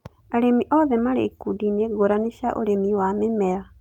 arĩmi othe marĩ ikundi-inĩ ngũrani cia ũrĩmi wa mĩmera